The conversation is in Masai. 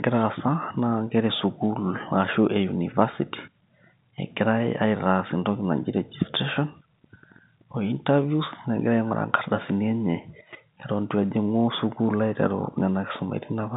aasa na nkera esukul e university nagirai aitaas entoki naji registration oo interviews egirai ainguraa nkardasini enye eton ituejingu sukul aiteru ena kisuma